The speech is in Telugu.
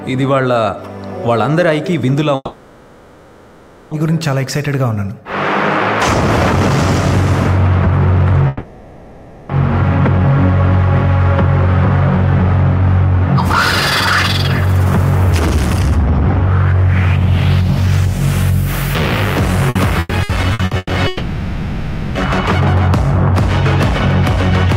ఇది వాళ్ళ వాళ్ళందరి ఐకి విందులా ఐ గురించి చాలా ఎక్సైటెడ్గా ఉన్నాను